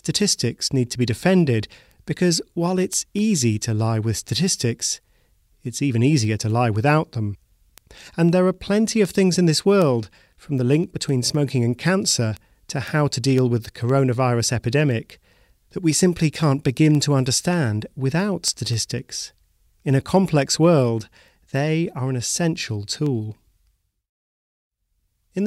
statistics need to be defended because while it's easy to lie with statistics, it's even easier to lie without them. And there are plenty of things in this world, from the link between smoking and cancer to how to deal with the coronavirus epidemic, that we simply can't begin to understand without statistics. In a complex world, they are an essential tool. In